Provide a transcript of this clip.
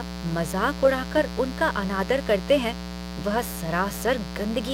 मजाक उड़ाकर उनका अनादर करते हैं, वह सरासर गंदगी